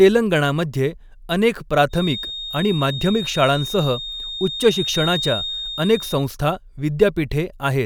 तेलंगणामध्ये अनेक प्राथमिक आणि माध्यमिक शाळांसह उच्च शिक्षणाच्या अनेक संस्था, विद्यापीठे आहेत.